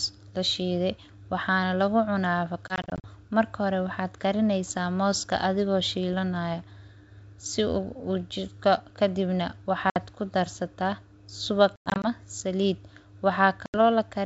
lashidey, waxaana lagucuna avocado, marka hore waxaad karineysaa mooska adhigoo shiilanayo kadibna waxaad kudarsata subag ama saliid, waxaa kaloo lakarin